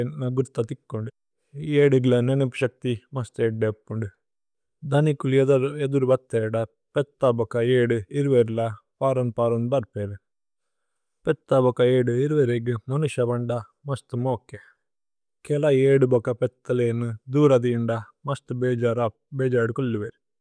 ഗുര്ഥതിക്കുന്ദു യേദുഗില നേനേപ। ശക്തി മസ്ത് ഏദ്ദേപ്പുന്ദു ദനികുല്। യദര് ഏദുര്വഥേദ പേത്തബക യേദ്। ഇര്വേര്ല പരന് പരന് ബര്പേല। പേത്തബക യേദ് ഇര്വേരേഗി മോനിശ। വന്ദ മസ്തുമോകേ കേല യേദ്ബക। പേത്തലേന ദുരദിന്ദ മസ്ത്। ബേജര ബേജദ് കുല്ലുവേര।